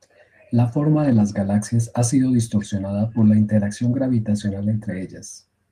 La forma de las galaxias ha sido distorsionada por la interacción gravitacional entre ellas.